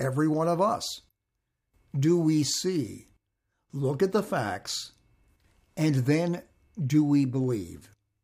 every one of us. Do we see, look at the facts, and then do we believe?